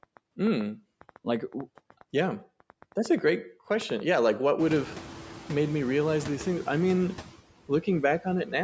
Mm. Like, yeah, that's a great question. Yeah, like what would have made me realize these things? I mean, looking back on it